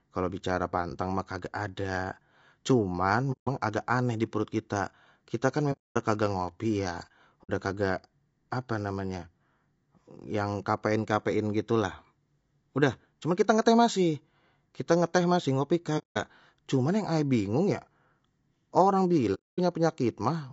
kalau bicara pantang mah kagak ada, cuman memang agak aneh di perut kita kita kan memang udah kagak ngopi ya, udah kagak apa namanya yang kapein kapein gitu lah udah cuma kita ngeteh masih kita ngeteh masih ngopi kagak, cuma yang aye bingung ya orang bilang punya penyakit maag